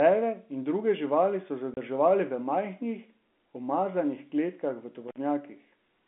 Leve in druge živali so zadrževali v majhnih, umazanih kletkah v tovornjakih.